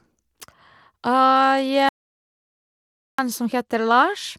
Jeg mann som heter Lars.